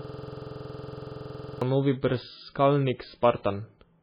Malce pa novi brskalnik spartan.